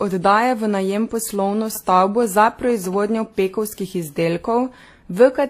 oddaja v najem poslovno stavbo za proizvodnjo pekovskih izdelkov, v